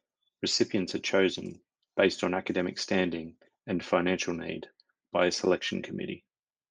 Recipients are chosen, based on academic standing and financial need, by a selection committee.